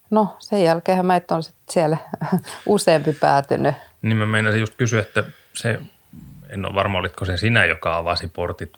No sen jälkeen mä on ole siellä useampi päätynyt. Niin mä meinasin just kysyä, että se, en ole varma olitko se sinä, joka avasi portit